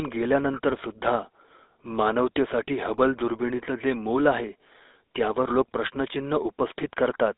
गेल्यानंतरसुद्धा, मानवतेसाठी हबल दुर्बिणीचं जे मोल आहे त्यावर लोक प्रश्नचिन्ह उपस्थित करतात